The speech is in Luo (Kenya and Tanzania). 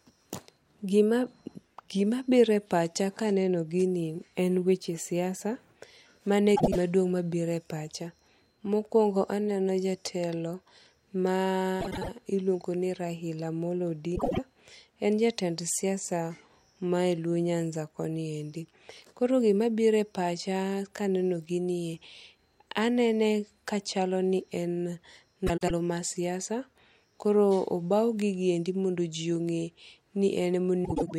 Gima biro e pach ka aneno gini en weche siasa. Mane gima duong' mabiro e pacha. Mokuongo aneno jatelo ma iluongo ni Raila Amolo Odinga. En jatend siasa ma e Luo Nyanza koniendi. Koro gima biro e pacha ka aneno ginie. Anene ka chalo ni en ndalo ma siasa. Koro obaw gigi endi mondo ji ong'e ni en emonego bed